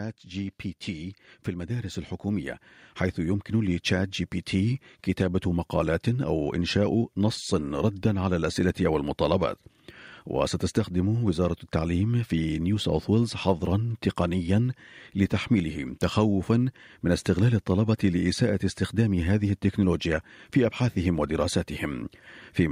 جي بي تي في المدارس الحكومية حيث يمكن لتشات جي بي تي كتابة مقالات أو إنشاء نص ردا على الأسئلة أو المطالبات وستستخدم وزارة التعليم في نيو ساوث ويلز حظرا تقنيا لتحميله تخوفا من استغلال الطلبة لإساءة استخدام هذه التكنولوجيا في أبحاثهم ودراساتهم فيما